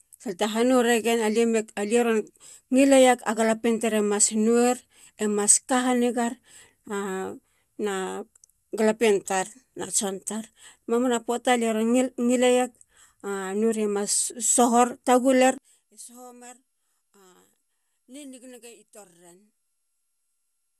hano reguen. alie ron ngileyega galapien tare mas nor. e mas kahanigar. na galapien tar na tson tar. mamana poata lie ron ngileyega nori e mas sohor. taguler. e sohomera ninignigi tor ren.